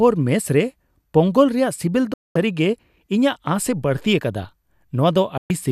Mess ᱨᱮ ᱯᱳᱝᱜᱚᱞ ᱨᱮᱭᱟᱜ ᱥᱤᱵᱤᱞ ᱫᱚ ᱥᱟᱹᱨᱤᱜᱮ ᱤᱧᱟᱹᱜ ᱟᱸᱥᱮ ᱵᱟᱹᱲᱛᱤ ᱟᱠᱟᱫᱟ ᱾ ᱱᱚᱶᱟᱫᱚ ᱟᱹᱰᱤ